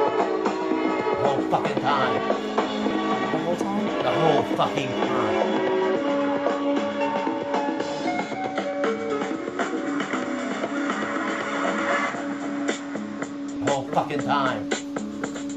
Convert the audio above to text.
The whole fucking time. The whole time? The whole fucking time. whole fucking time. The